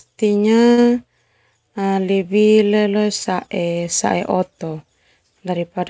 pastinya lebih leleo sae oto daripada